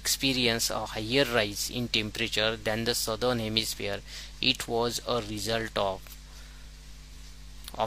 experienced a higher rise in temperature than the southern hemisphere it was a result of